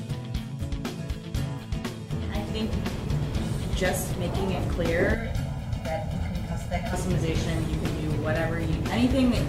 just making it clear that you can that customization, you can do whatever you anything that